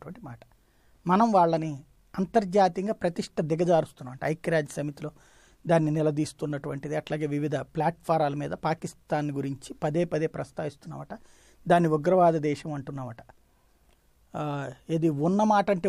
మాట మనం వాళ్ళని అంతర్జాతీయంగా ప్రతిష్ట దిగజారుస్తున్నాం అంటే ఐక్యరాజ్య సమితిలో దాన్ని నిలదీస్తున్నటువంటిది అట్లాగే వివిధ ప్లాట్ఫారాల మీద పాకిస్తాన్ గురించి పదే పదే ప్రస్తావిస్తున్నామట దాన్ని ఉగ్రవాద దేశం అంటున్నామట ఇది ఉన్నమాట అంటే